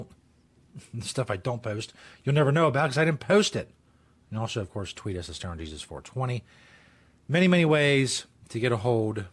the stuff I don't post, you'll never know about because I didn't post it. And also, of course, tweet us at Stoner Jesus 420. Many, many ways to get a hold